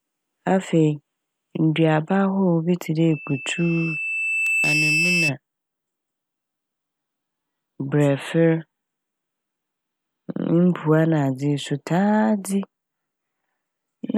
Afei nduaba ahorow bi tse ekutu, anamuna, brɛfer, mpuwa, nadze yi so taa dzi. Na